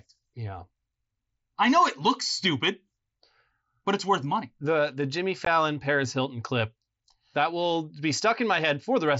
Yeah. I know it looks stupid but it's worth money. The the Jimmy Fallon Paris Hilton clip that will be stuck in my head for the rest